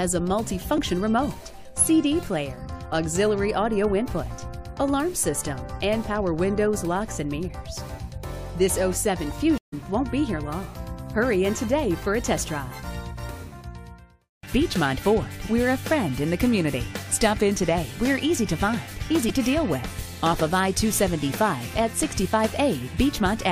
has a multi-function remote, CD player, auxiliary audio input, alarm system, and power windows, locks, and mirrors. This 07 Fusion won't be here long. Hurry in today for a test drive. Beechmont Ford, we're a friend in the community. Stop in today. We're easy to find, easy to deal with. Off of I 275 at 65A Beechmont